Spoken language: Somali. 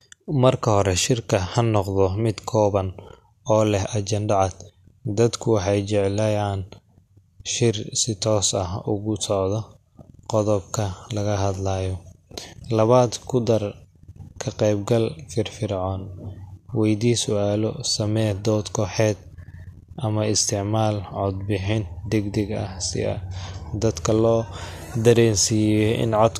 Marka hore, shirka ha noqdo mid kooban oo leh ajende cad. Dadku waxay jeclayaan shir si toos ah ugu socdo qodobka laga hadlayo. Labaad, ku dar ka-qaybgal firfircoon. Weydii su’aalo, samee dood kooxeed, ama isticmaal cod-bixin degdeg ah si dadka loo dareensiiyo in